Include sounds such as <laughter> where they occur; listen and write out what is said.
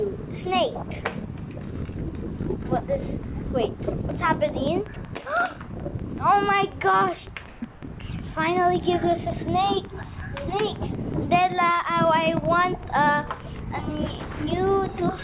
Snake what this, wait, what's happening? <gasps> oh my gosh! Finally gives us a snake! Snakes! Then uh, oh, I want a uh, a new 200